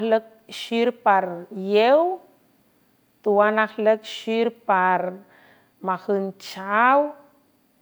ajlücxir par lew tuan ajlüc xir prmajün chaw